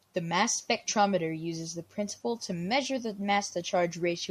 The mass spectrometer uses this principle to measure the mass-to-charge ratio